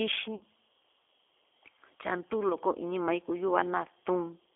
ixin, cha‑nduu loko iñi mai kuu yuva natuun,